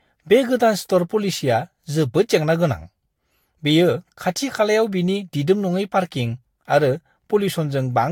बे गोदान स्ट'र पलिसिया जोबोद जेंना गोनां। बेयो खाथि-खालायाव बिनि दिदोम-नङि पार्किं आरो पल्युसनजों